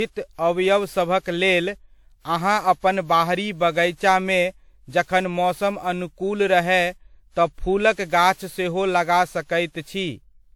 अवयवसभक लेल, अहाँ अपन बाहरी बगैचामे जखन मौसम अनुकूल रहय तँ फूलक गाछ सेहो लगा सकैत छी।